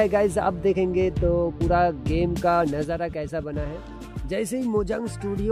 है गाइज आप देखेंगे तो पूरा गेम का नज़ारा कैसा बना है जैसे ही मोजंग स्टूडियो